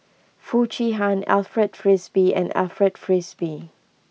Foo Chee Han Alfred Frisby and Alfred Frisby